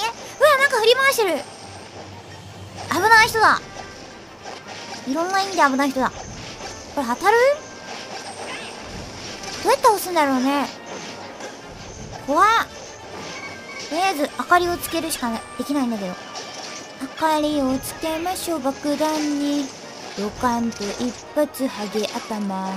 なんか振り回してる危ない人だいろんな意味で危ない人だ。これ当たるどうやって押すんだろうね。怖っ。とりあえず、明かりをつけるしかできないんだけど。明かりをつけましょう、爆弾に。ドカンと一発ハゲ頭。